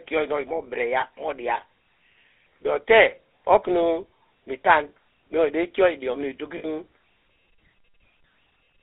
mekie oyi no oyi mo breya modia do okru mi tan edey koyi idiom nu edoginu